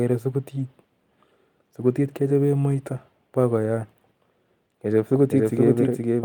agere sugutit, sugutit ole kichaptai kechabe muito at bakoiyot. ngechab sugutit sigebir kobarei